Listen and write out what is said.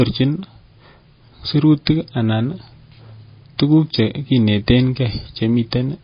kinyorchin sirutik anan ko tuguk chekinetengei chemiten